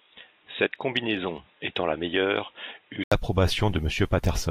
Cette combinaison, étant la meilleure, eut l’approbation de Monsieur Patterson.